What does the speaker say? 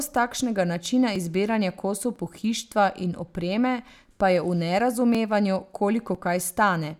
takšnega načina izbiranja kosov pohištva in opreme pa je v nerazumevanju, koliko kaj stane.